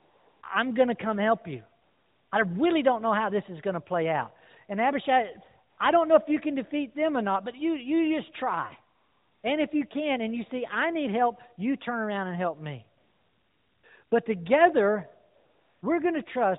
I'm going to come help you. I really don't know how this is going to play out. And Abishai, I don't know if you can defeat them or not, but you, you just try. And if you can and you see, I need help, you turn around and help me. But together, we're going to trust